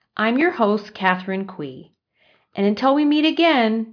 I'm your host, Katherine Quie. And until we meet again,